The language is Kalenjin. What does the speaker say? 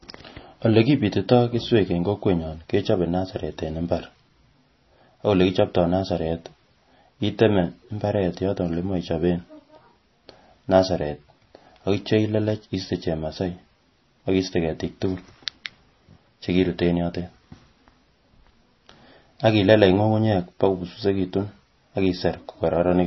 olekibititoi keswek eng kokwenyon kechobe nasaret eng mbar, ak olekichoptoi nasaret iteme mbaret yoton yemoche ichoben nasaret ak itya ilelech iste chemasai ak iste ketiik tukul chekirut en yotet ak ilelech ngungunyek kobokobusbusekitun ak iser kokoronekitun